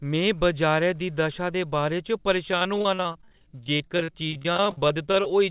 में बजारै दी दशा दे बारे च परेशान होआ नां। जेकर चीजां बद्तर होई